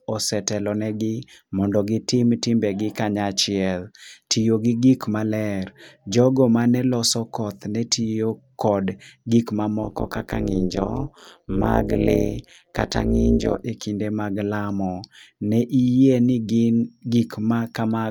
osetelo negi mondo gitim timbegi kany achiel. Tiyo gi gik maler. Jogo mane loso koth ne tiyo kod gik mamoko kaka ng'injo mag lee kata ng'injo ekinde mag lamo. Ne giyie ni gik makamago